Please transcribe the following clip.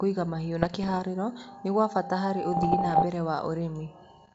kũiga mahiũ na kĩharĩro ni gwa bata hari ũthii na mbere wa ũrĩmi